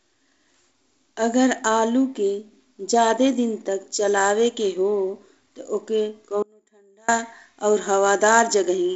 अगर आलू के जादे दिन तक चलावेके हो ते ओहके कोनो और हवादार जगहीं